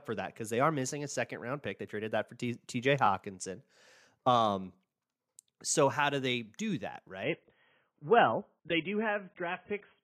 for that cuz they are missing a second round pick. They traded that for TJ Hockenson. Um so how do they do that, right? Well, they do have draft picks